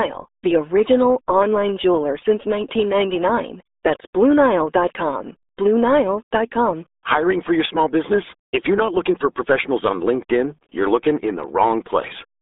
Nile, the original online jeweler since 1999. That's BlueNile.com. BlueNile.com. Hiring for your small business? If you're not looking for professionals on LinkedIn, you're looking in the wrong place.